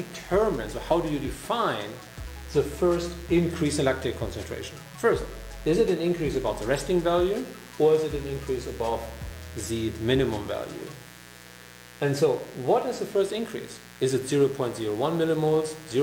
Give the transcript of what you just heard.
determines or how do you define the first increase in lactate concentration? First, is it an increase above the resting value or is it an increase above the minimum value? And so, what is the first increase? Is it 0.01 millimoles,